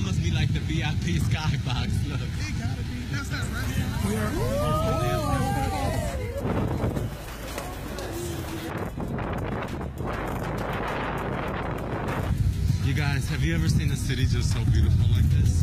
must be like the VIP skybox. Look. It gotta be. That's that We are. You guys, have you ever seen a city just so beautiful like this?